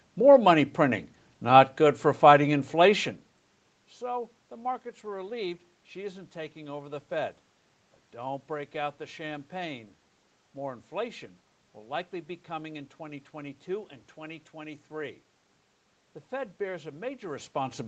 more money printing, not good for fighting inflation. So the markets were relieved she isn't taking over the Fed. Don't break out the champagne. More inflation will likely be coming in 2022 and 2023. The Fed bears a major responsibility